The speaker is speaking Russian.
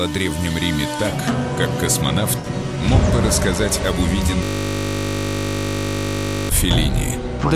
о Древнем Риме так, как космонавт мог бы рассказать об увиденных Феллини –